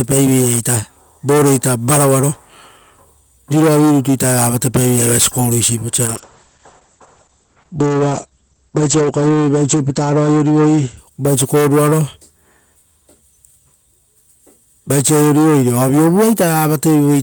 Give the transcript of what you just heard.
vatepaiveira. Voreita varauaro, riroavirutu ita eva vatepaiveira evaisi koruisi vosa. Vova vaisi ia ukaiouei vaisi opitaro aiorivoi, vaisi koruaro. Vaisi aiorivoi oire oavivuaita vatevoi